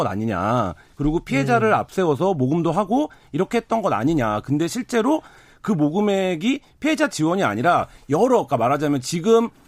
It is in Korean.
것 아니냐. 그리고 피해자를 음. 앞세워서 모금도 하고 이렇게 했던 것 아니냐. 근데 실제로 그 모금액이 피해자 지원이 아니라 여러, 아까 그러니까 말하자면 지금